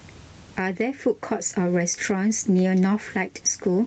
are there food courts or restaurants near Northlight School